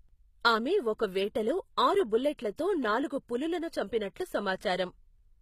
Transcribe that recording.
ఆమె ఒక వేటలో ఆరు బుల్లెట్లతో నాలుగు పులులను చంపినట్లు సమాచారం.